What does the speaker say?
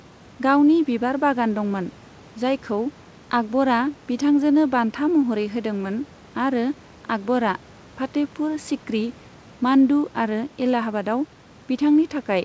गावनि बिबार बागान दंमोन, जायखौ आकबरा बिथांजोनो बान्था महरै होदोंमोन आरो आकबरआ फातेहपुर सीक्री, मान्डु आरो एलाहाबादआव बिथांनि थाखाय